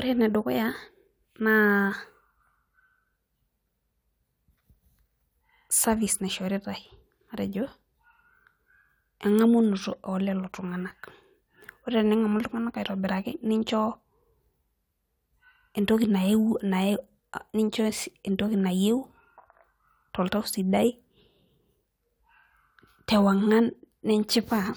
Ore enedukuya naa service naishoritai matejo engamunoroto oo lelo tunganak , ore teningamu iltunganak aitobiraki nincho entoki nayie tooltau sidai tewongan ninchipa